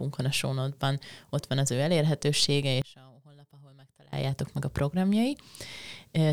a sónodban ott van az ő elérhetősége, és a honlap, ahol megtaláljátok meg a programjai.